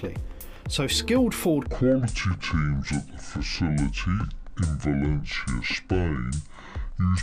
So skilled Ford quality teams at the facility in Valencia, Spain, use